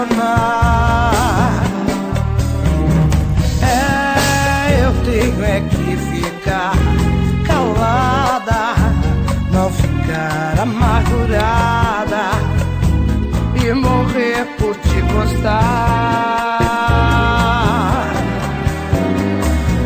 amargurada e morrer por te gostar.